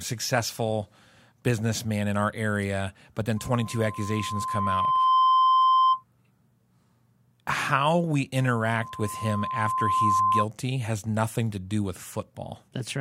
successful businessman in our area, but then 22 accusations come out. How we interact with him after he's guilty has nothing to do with football. That's